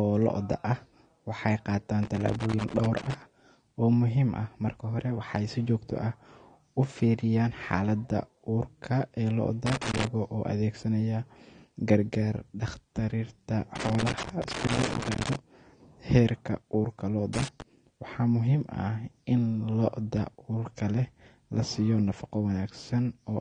Looda ah waxay qatan talaboyin dhowr ah o muhim aah marka hore waxay si joogto ah ufiriyan xalada uurka e Lo'oda ayago adeegsanaya gargar daqtarinta xolaha si loogado heerka urka lo'oda waxa muhim aah in looda uurka leeh lasiyo nafaqa wanagsan